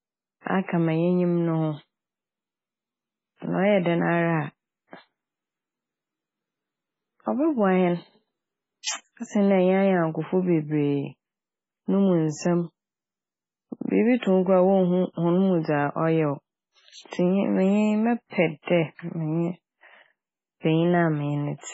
aka ma yenyim no ho. Na ɔyɛ dɛn ara a ɔbɔboa hɛn Sen dɛ yɛnye anyɛnkofo bebree ne mu nsɛm biibi to wo koraa a wonnhu dza ɔyɛ wo ntsi menye - mɛpɛ dɛ menye banyin a menye no tse